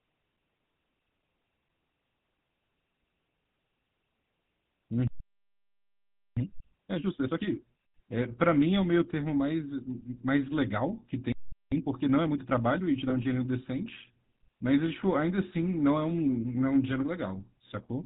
Uhum. É justo. É só que, é, para mim, é o meio termo mais, mais legal que tem, porque não é muito trabalho e te dá um dinheiro decente. Mas, é, tipo, ainda assim, não é um, não é um dinheiro legal, sacou?